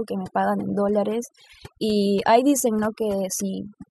que me pagan en dólares y ahí dicen, ¿no? Que si